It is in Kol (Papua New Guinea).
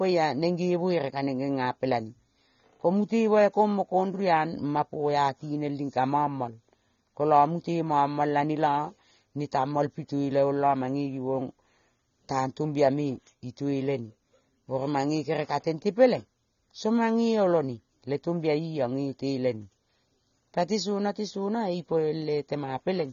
pai-a neng ge vere kaneng gengapela ne ko mute bai kong mo kong rua ma po a tinel ling ka mam mal kola mute mam-mol ane la ta-mol piteleong la mange givong tang tombia me itelene. Oro mange kere ka tente peleng mange olo ne le tombia i-ong itele ne. Ka tesona, tesona ipo el-e tema peleng